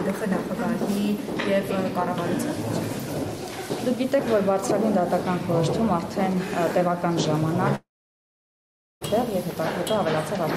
ԲԴԽ նախագահի եւ կառավարության։ Դուք գիտեք, որ բարձրագույն դատական խորհրդում արդեն տևական ժամանակ թափուրտեղ եւ հետագա ավելացավ